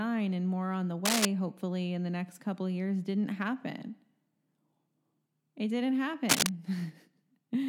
and more on the way, hopefully, in the next couple of years, didn't happen. It didn't happen.